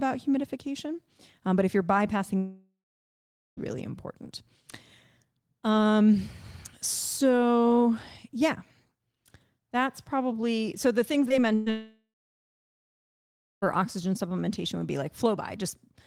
about humidification. Um, but if you're bypassing really important. Um, so, yeah, that's probably so. The things they mention for oxygen supplementation would be like flow by, just